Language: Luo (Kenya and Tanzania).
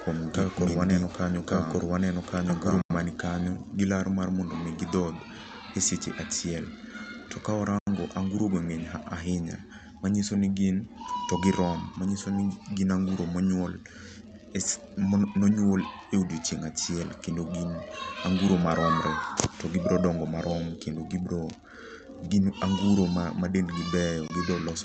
kuom min gi ka koro waneno kanyo ka anguro man kanyo gilaro mar mondo mi gidhodh eseche achiel to ka warango anguro go ng'eny ahinya manyiso ni ngin anguro monyuol e odiechieng' achielm kendo gin anguro maromre to gidongo marom kendo gibiro gin anguro madendgi beyo, gibiro